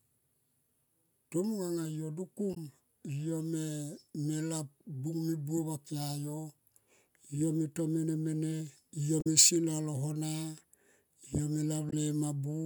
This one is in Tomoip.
tomung anga yo dukum yo me lap bung mi buo va kia yo. Yo me to mene mene yo me sil alo hona yo me lav le mabu